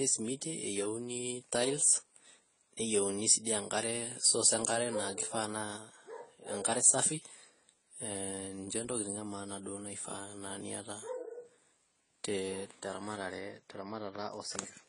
esimiti ,eyiuni tiles, niyieuni sii di enkare source enkare naa kifaa naa enkare safi ee ninhe ntokitin e maana naa nifaa niata teramatare teramatata oosinkir.